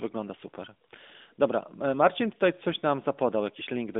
wygląda super. Dobra, e, Marcin tutaj coś nam zapodał, jakiś link do